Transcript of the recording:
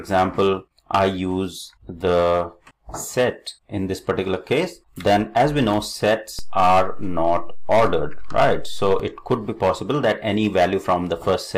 example i use the set in this particular case then as we know sets are not ordered right so it could be possible that any value from the first